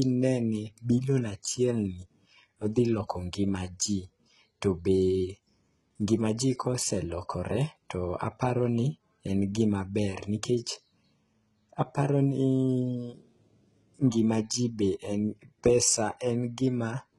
kinene bilion achiel ni odhi lojo ngma jii tbe ngima jii koselokore to aparo ni en gima ber. Nikech aparo ni gima jii be en pesa en gima